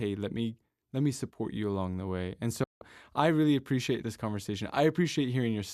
hey, let me let me support you along the way. And so I really appreciate this conversation. I appreciate hearing your